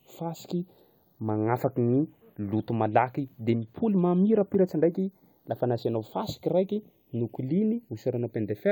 fasiky magnafaky ny loto malaky de mipoly mamirapiratsy ndraiky lafa nasianao fasiky raiky no kliny, osoranao paille de fer